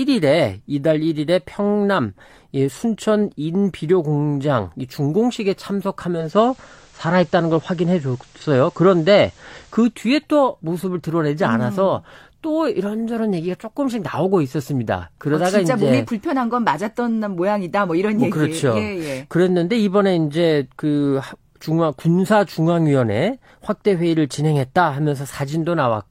1일에 이달 1일에 평남 예, 순천 인비료 공장 이 준공식에 참석하면서 살아있다는 걸 확인해 줬어요. 그런데 그 뒤에 또 모습을 드러내지 음. 않아서 음. 또 이런저런 얘기가 조금씩 나오고 있었습니다. 그러다가 어, 진짜 이제 몸이 불편한 건 맞았던 모양이다. 뭐 이런 뭐 얘기. 그렇죠. 예, 예. 그랬는데 이번에 이제 그 중앙 군사 중앙위원회 확대 회의를 진행했다 하면서 사진도 나왔고